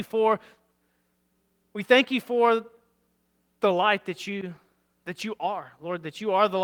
for we thank you for the light that you that you are lord that you are the